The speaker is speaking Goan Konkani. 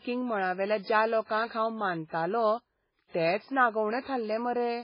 मळावेल्या ज्या लोकांक हांव मानतालों तेच नागोवणे थाल्ले मरे.